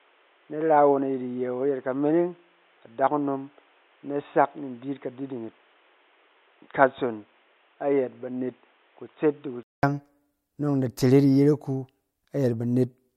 na di ra awon ayɛt iyɛ wu ayɛt kameneng, adakunom da sak ni in di yit kadiding- katsong ayɛt banet kutset ni kukyang, nɔng na tere yit iyere wu, ayɛt banet